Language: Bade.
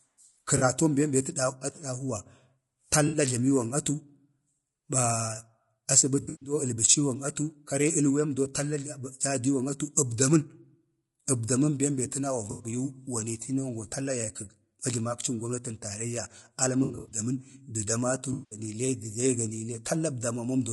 kəraton bem be atə dahuwa talla jlamiwan atu, azbətəmdo əlbəciwan atu, karee elwemdo talla daa diwan atu əmdamən, abdaman bem be təna wava giyu wani tinangwa tala yaykəg va jləmakcin gomnatən taraiyya, alman əbdamən də damatəru gani le də le gani tala əbdamamomdotku